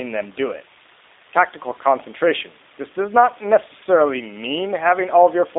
them do it. Tactical concentration. This does not necessarily mean having all of your